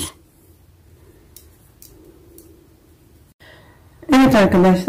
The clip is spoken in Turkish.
Evet arkadaşlar